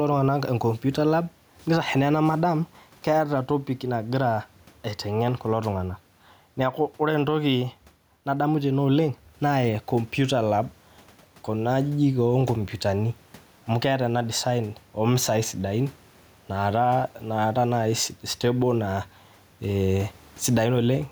tunganak enkomputa laab, neitashe ana madam keeta entopic nagira aitangen kulo tunganak, neaku ore entoki nadamu tene oleng naa computer lab kuna ajijik oo nkoputani amu keata ana design lo misai sidain naara naib stable naa sidain oleng